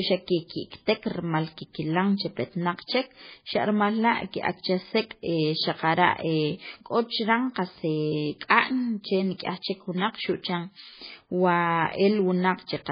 xa' ke ki'kitek rimal kikilan che petnaq chek xa' rimal la' ke'ak che sek' e xaqara' k'o chiran qas e k'a'n che nik'yaj chek wunaq xu' chan wa el wunaq che